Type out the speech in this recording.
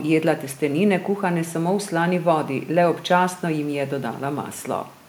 jedla testenine, kuhane samo v slani vodi, le občasno jim je dodala maslo.